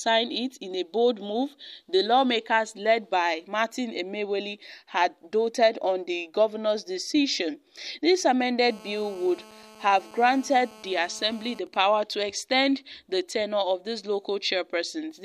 sign it in a bold move, the lawmakers led by Martin Amaewhule had doted on the governor's decision. This amended bill would have granted the assembly the power to extend the tenure of these local chairpersons,